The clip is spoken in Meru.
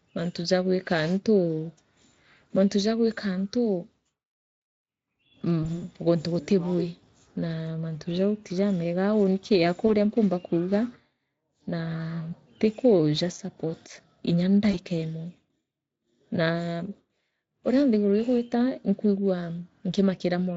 mantu jaagwikaanthi mantu jaagwikaanthi mmh guntu gutibui mmh naa mantu jau tijameega uuni kiakwa uria mpumba kuuga naa ntikuu jasupport inya ndaika imwe naa uria nthiguruigwita inkwigua nkimakira